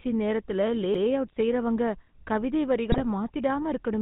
நேரத்துல, layout செய்றவங்க, கவிதை வரிகளை மாத்திடாம இருக்கணுமே.